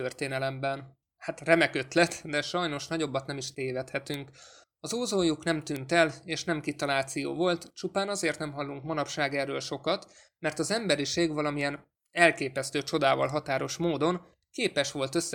történelemben. Hát remek ötlet, de sajnos nagyobbat nem is tévedhetünk. Az ózójuk nem tűnt el, és nem kitaláció volt, csupán azért nem hallunk manapság erről sokat, mert az emberiség valamilyen elképesztő csodával határos módon képes volt